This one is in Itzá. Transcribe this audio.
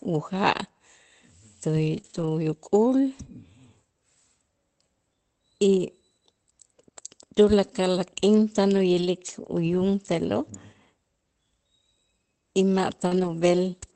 uja' tu- tu- tuyuk'ul y tulakal a' k'in tan uyilik uyum te'lo' y tan ub'el